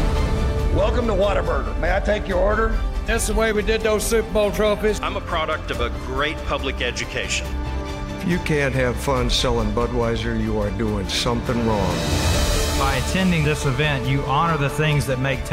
Welcome to Whataburger. May I take your order? That's the way we did those Super Bowl trophies. I'm a product of a great public education. If you can't have fun selling Budweiser, you are doing something wrong. By attending this event, you honor the things that make